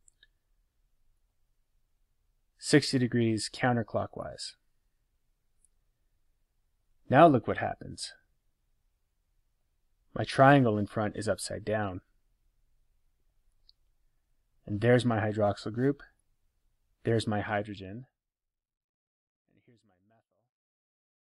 60 degrees counterclockwise. Now look what happens. My triangle in front is upside down. And there's my hydroxyl group. There's my hydrogen. And here's my methyl.